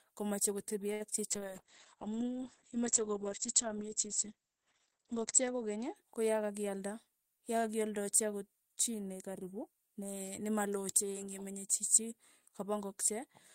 komache kotepi ak chichoe, amu imache koparchi chamie chichi, ngokchee kokeny koyakakialda, yakialdachi chi nekaribu ne- ne maloche eng' yemenye chichi kapa ng'okche,